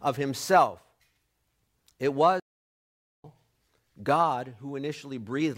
of Himself. It was, all, God who initially breathed